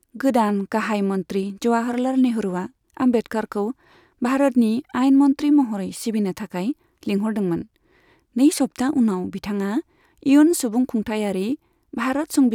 गोदान गाहाय मन्त्रि जवाहरलाल नेहरूआ आम्बेडकारखौ भारतनि आइन मन्त्रि महरै सिबिनो थाखाय लिंहरदोंमोन, नै सप्ता उनाव, बिथाङा इयुन सुबुंखुंथायारि भारत